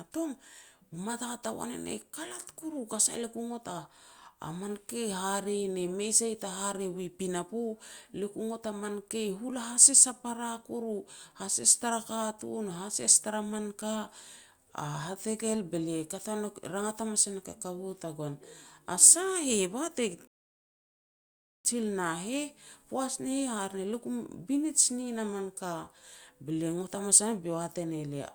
Tong, mata tagoan e nah kalat koru, ka sah le ku ngot a manke hare ni mei sai ta hare wi pinapo. Le ku ngot a man kei hula hases hapara koru, hases tara katun, hases tara man ka, a hategel, be lia kat a nouk, rangat hamas e nouk e kaua tagoan. "A sa heh bah te jil na heh", poaj ne heh hare le ku binij nin a man ka. Be lia ngot hamas a nouk be iau hat e ne lia.